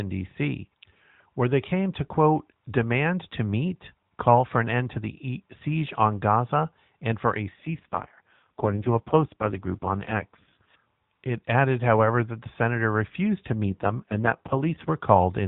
D.C., where they came to, quote, demand to meet call for an end to the e- siege on Gaza and for a ceasefire, according to a post by the group on X. It added, however, that the senator refused to meet them and that police were called